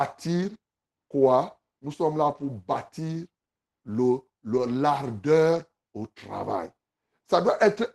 bâtir quoi Nous sommes là pour bâtir le, l'ardeur au travail. Ça doit être